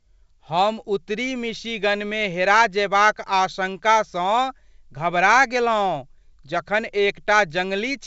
हम उत्तरी मिशिगनमे हेरा जयबाक आशङ्कासँ घबरा गेलहुँ जखन एकटा जंगली